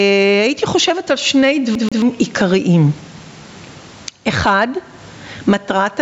הייתי חושבת על שני דברים עיקריים. אחד, מטרת